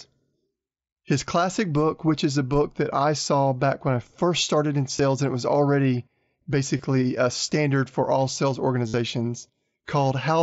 His classic book, which is a book that I saw back when I first started in sales, and it was already basically a standard for all sales organizations, called How